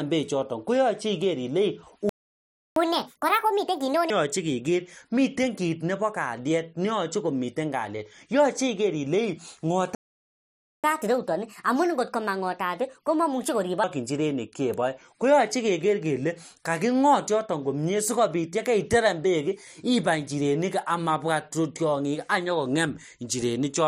beechoton koyoche iger ile ii unee kora komiten kit neoo neyoche keger mitne kit nepo kaliet yoche komiten kaliet yoche iger ile ii ngotat ireyuton ii amun ngotko mangotat ii komomuche koribok njireni chpoe koyoche keger kele kakingot yoton komie sikopit yekeiterem beek ii ipai njirenik amabwa tiongik ii anyokongem njirenik